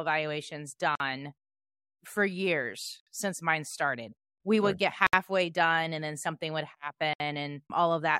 evaluations done for years since mine started. We sure. would get halfway done and then something would happen and all of that.